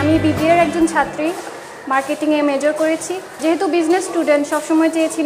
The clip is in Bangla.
মেজর করেছি যেহেতু বিজনেস স্টুডেন্ট সবসময় চেয়েছি